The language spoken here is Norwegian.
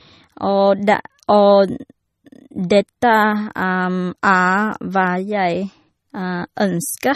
og de Og dette er hva jeg ønsker.